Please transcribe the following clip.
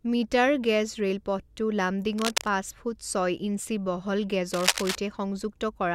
metre gauge ৰে'লপথটো লামডিঙত পাঁচ ফুট ছয় ইঞ্চি বহল গেজৰ সৈতে সংযুক্ত কৰা